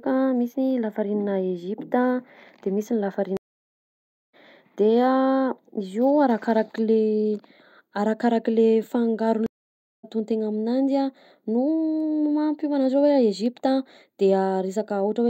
misy lafarinina Egypte a, de misy ny lafarinina De a izy io arakarak'le arakarak'le fangaron'le ataon-tegna aminanjy a no m- mampiova ananjy, zao hoe Egypte de resaka ohatra hoe